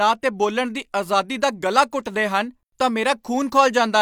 ਨਾਂ 'ਤੇ ਬੋਲਣ ਦੀ ਆਜ਼ਾਦੀ ਦਾ ਗਲਾ ਘੁੱਟਦੇ ਹਨ ਤਾਂ ਮੇਰਾ ਖ਼ੂਨ ਖੌਲ ਜਾਂਦਾ